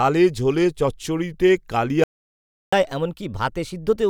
ঝালে ঝোলে চচ্চড়িতে কালিয়ায় এমনকী, ভাতে সিদ্ধতেও,